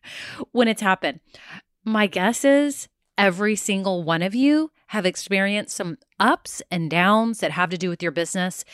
when it's happened. My guess is every single one of you have experienced some ups and downs that have to do with your business,